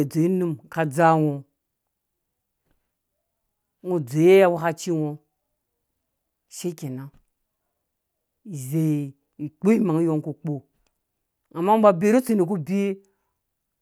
dzowe num ka dza ngɔ ngɔ dzowe angwhɛ̃kaci ngɔ shikenan izei ikpo imang niyi ngɔ ku kpo amma ngɔ ba bei rhu tsindɔ ku bewe